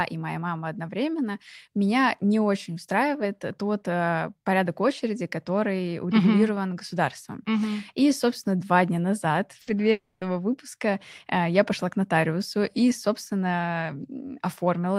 и моя мама одновременно, меня не очень устраивает тот э, порядок очереди, который урегулирован mm-hmm. государством. Mm-hmm. И, собственно, два дня назад, в преддверии этого выпуска, э, я пошла к нотариусу и, собственно, оформила